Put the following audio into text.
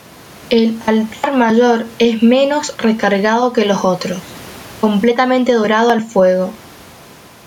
El altar mayor es menos recargado que los otros, completamente dorado al fuego.